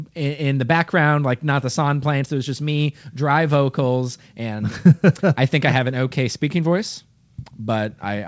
in, in, the background, like not the sound playing. So it was just me, dry vocals, and I think I have an okay speaking voice, but I,